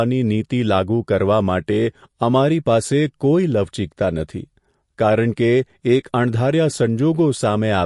કરવાની નીતિ લાગુ કરવા માટે અમારી પાસે કોઈ લવચીકતા નથી, કારણ કે એક અણધાર્યા સંજોગો સામે